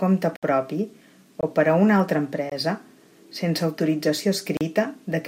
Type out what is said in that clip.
compte propi o per a una altra empresa, sense autorització escrita